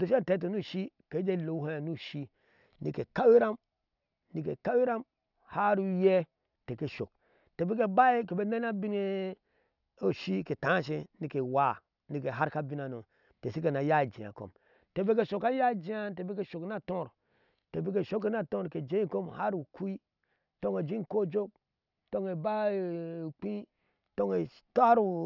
dosha antete nu ushi ke jeeh lai ohai nu ushi nike kau iram, nike kau iram har uyeeh inteeke sok, intɛɛ ke bayir ke ba nene abinnoshi ke tashe nike waah keshina ya jiya kom inte bike soka yai jiya inte bike sok nator ke jeyir kam har ku kui tongye je kojok tongye ba ukwi tongye etar u